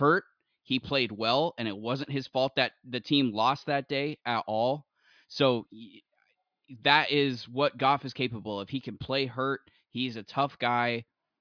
hurt, he played well, and it wasn't his fault that the team lost that day at all. So that is what Goff is capable of. He can play hurt. He's a tough guy.